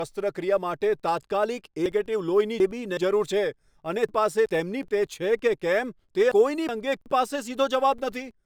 શસ્ત્રક્રિયા માટે તાત્કાલિક એ.બી. નેગેટીવ લોહીની જરૂર છે, અને તેમની પાસે તે છે કે કેમ તે અંગે કોઈની પાસે સીધો જવાબ નથી.